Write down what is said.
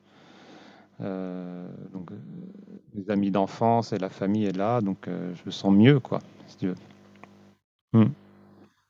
Euh, donc euh, les amis d'enfance et la famille est là, donc euh, je me sens mieux quoi, si tu veux. Hmm.